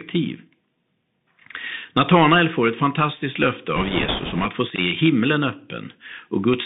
perspektiv. Natanael får ett fantastiskt löfte av Jesus om att få se himlen öppen och Guds